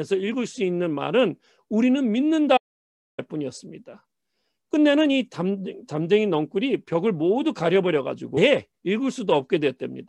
읽을 수 있는 말은 우리는 믿는다라는 말뿐이었습니다. 끝내는 이 담, 담댕이 넝굴이 벽을 모두 가려버려 가지고 아예 읽을 수도 없게 됐답니다.